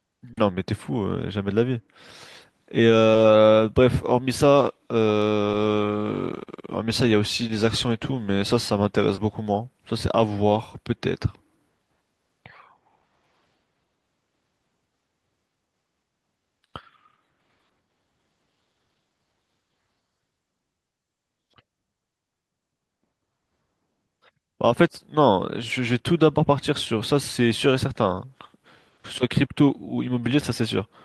non, mais t'es fou, euh, jamais de la vie. Et euh, bref, hormis ça, euh, hormis ça, il y a aussi les actions et tout, mais ça, ça m'intéresse beaucoup moins. Ça, c'est à voir, peut-être. Bah, En fait, non, je, je vais tout d'abord partir sur ça, c'est sûr et certain. Que ce soit crypto ou immobilier, ça, c'est sûr.